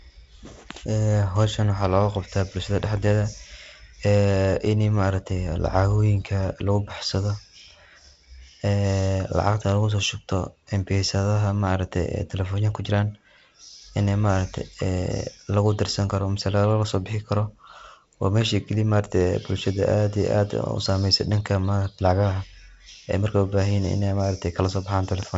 Howshan waxa luguqabta bulshada dhexdeda inii maaragte lacagoyinka lugubaxsado oo maaragta lacagta lugusoshubto lacagta maaragte mpesadaha telefonaha kujiran. Inii lugudirsani karo ama lagasobixini karo, wa mesha kaliya ee bulshada aad iyo aad usameyse danka lacagaha markey ubahanyihin iney maaragte kalasobaxan telefonyaha.